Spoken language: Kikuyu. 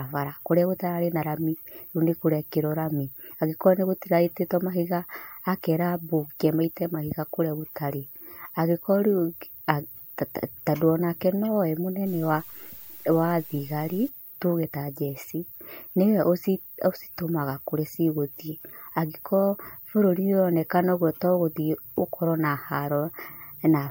barabara, kũrĩa gũtararĩ na rami rĩu nĩ kũrekerwo rami, angĩkoro gũtiraitĩtwo mahiga, akera abunge maite mahiga kũrĩa gũtarĩ, angĩkoro rĩu to to tondũ onake nowe mũnene wa wathigari tuge ta njeci, nĩwe ũ ũcitũmaga kũrĩa cigũthiĩ, angĩkorwo bũrũri nĩ ũronekana ũguo togũthiĩ ũkorwo na haro na